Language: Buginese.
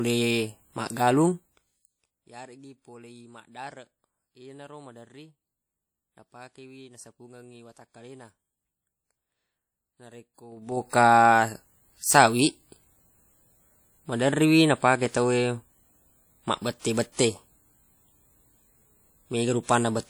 polemaggalung yareggi pole maddareq yenaro maderri napake wi nasafungengngi watakkale na narekko boka sawiq maderri wi na pake tawwe mabbette-bette mega rupanna